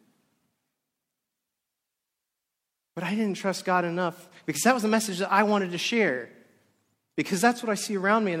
But I didn't trust God enough because that was the message that I wanted to share. Because that's what I see around me, and